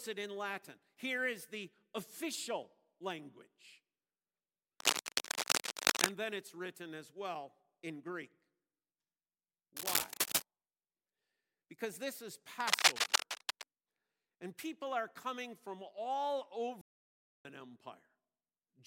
it in Latin. Here is the official language. And then it's written as well in Greek. Why? Because this is Passover. And people are coming from all over Empire